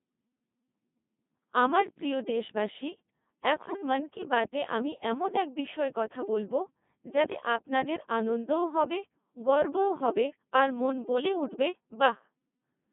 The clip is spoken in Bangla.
আমার প্রিয় দেশবাসী, এখন মন কী বাতে আমি এমন এক বিষয়ে কথা বলবো যাতে আপনাদের আনন্দও হবে, গর্বও হবে আর মন বলে উঠবে বাঃ!